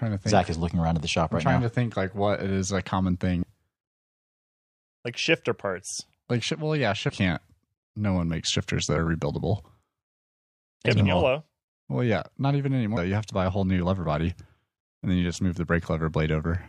trying to think. Zach is looking around at the shop I'm right trying now. Trying to think like what is a common thing. Like shifter parts. Like sh- well, yeah, shifters can't. No one makes shifters that are rebuildable. Yeah, YOLO. Well, yeah, not even anymore though. You have to buy a whole new lever body, and then you just move the brake lever blade over.